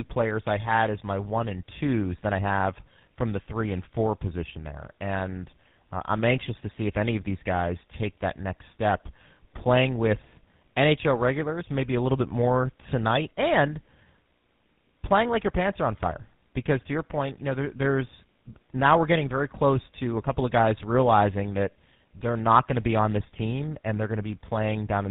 players I had as my one and twos than I have from the three and four position there. And uh, I'm anxious to see if any of these guys take that next step playing with NHL regulars, maybe a little bit more tonight, and playing like your pants are on fire. Because to your point, you know, there, there's now we're getting very close to a couple of guys realizing that they're not going to be on this team and they're going to be playing down in